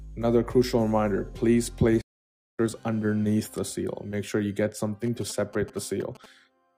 Another crucial reminder, please place connectors underneath the seal. Make sure you get something to separate the seal.